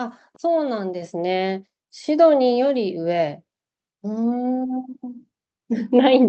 あ、そうなんですね。シドニーより上。うーん。ないん